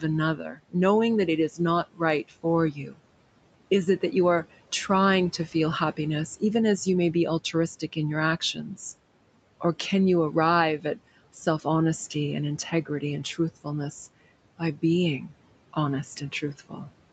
another, knowing that it is not right for you, is it that you are trying to feel happiness, even as you may be altruistic in your actions? Or can you arrive at self honesty and integrity and truthfulness by being honest and truthful, by